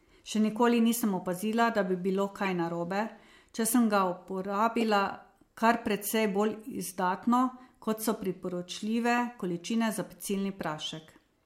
Še nikoli nisem opazila, da bi bilo kaj narobe, če sem ga uporabila kar precej bolj izdatno, kot so priporočljive količine za pecilni prašek.